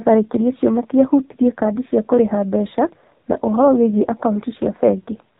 atharĩkĩri acio matiahutirie kandi cia kũrĩha mbeca na ũhoro wĩgiĩ akaunti cia bengi.